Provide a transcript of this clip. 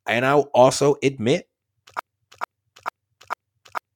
And I'll also admit I